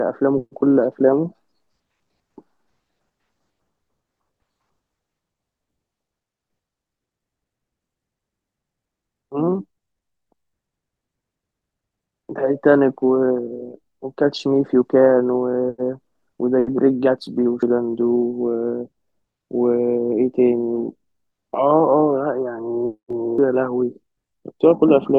افلامه كل افلامه تايتانيك و... وكاتش مي فيو كان و... وذا جريت جاتسبي ايلاند و... وايه تاني اه اه لا يعني يا لهوي بتوع كل افلامه